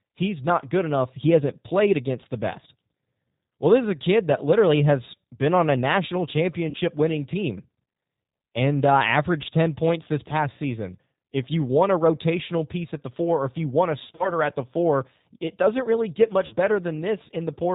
he's not good enough. He hasn't played against the best. Well, this is a kid that literally has been on a national championship winning team and uh, averaged 10 points this past season. If you want a rotational piece at the four, or if you want a starter at the four, it doesn't really get much better than this in the portal